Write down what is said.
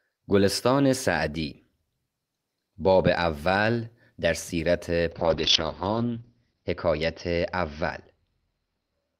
گلستان سعدی باب اول در سیرت پادشاهان حکایت اول